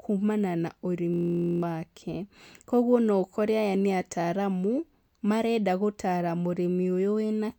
kumana na ũrĩmi wake. Koguo no ũkore aya nĩ ataramu, marenda gũtara mũrĩmi ũyũ wĩna